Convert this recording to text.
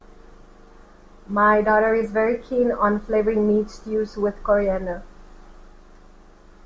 My daughter is very keen on flavouring meat stews with coriander